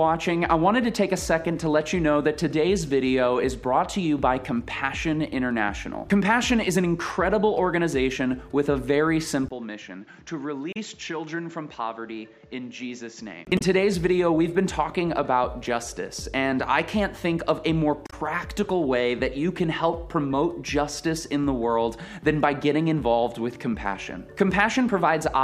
watching. I wanted to take a second to let you know that today's video is brought to you by Compassion International. Compassion is an incredible organization with a very simple mission, to release children from poverty in Jesus' name. In today's video, we've been talking about justice, and I can't think of a more practical way that you can help promote justice in the world than by getting involved with Compassion. Compassion provides